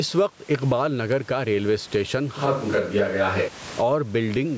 اس وقت اقبال نگر کا railway station ختم کر دیا گیا ہے اور بلڈنگ